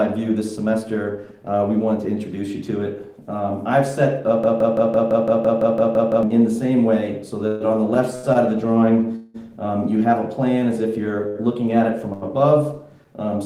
eye view this semester, uh, we wanted to introduce you to it. Um, I've set up in the same way so that on the left side of the drawing um, you have a plan as if you're looking at it from above um,